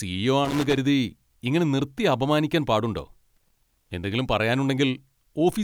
C. E. O ആണെന്ന് കരുതി ഇങ്ങനെ നിർത്തി അപമാനിക്കാൻ പാടുണ്ടോ, എന്തെങ്കിലും പറയാനുണ്ടെങ്കിൽ